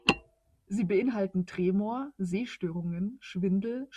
Sie beinhalten Tremor, Sehstörungen, Schwindel,